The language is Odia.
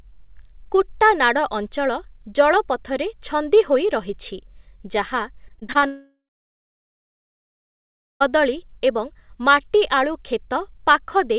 କୁଟ୍ଟାନାଡ଼ ଅଞ୍ଚଳ ଜଳପଥରେ ଛନ୍ଦି ହୋଇ ରହିଛି, ଯାହା ଧାନ କଦଳୀ ଏବଂ ମାଟି ଆଳୁ କ୍ଷେତ ପାଖ